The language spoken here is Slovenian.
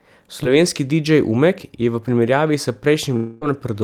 Slovenski didžej Umek je v primerjavi s prejšnjim napredoval